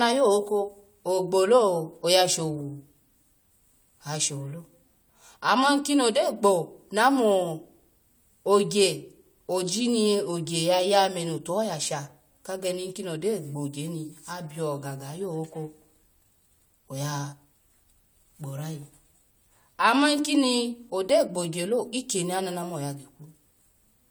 yoko ogbolo-oyashawu ashowu lo ama ikini gyo gbo na mo ogya obini ogya yaya me no tuho yasha kageni ikimi ogyo gbo gyalo ikyeni ananama oya geku,